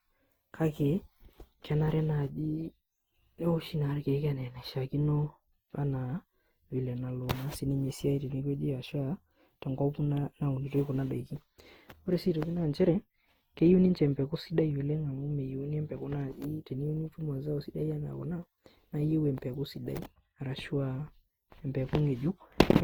kake kenare naaji neoshi naa irkeek enaa enaishiakino anaa vile enalo naa sininye esiai tenewueji ashua tenkop na naunitoi kuna daiki ore sii aitoki nanchere keyieu ninche empeku sidai oleng amu meyieuni empeku naaji teniyieu nitum mazao sidai anaa kuna naa iyieu empeku sidai arashua empeku ng'ejuk kake